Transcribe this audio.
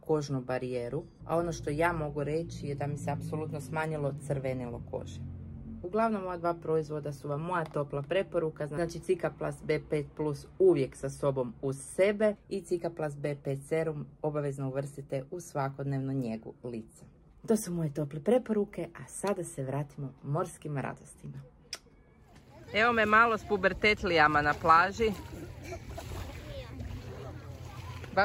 kožnu barijeru, a ono što ja mogu reći je da mi se apsolutno smanjilo crvenilo kože. Uglavnom ova dva proizvoda su vam moja topla preporuka, znači Cikaplas B5 Plus uvijek sa sobom uz sebe i Cikaplas B5 serum obavezno uvrstite u svakodnevnu njegu lica. To su moje tople preporuke, a sada se vratimo morskim radostima. Evo me malo s pubertetlijama na plaži.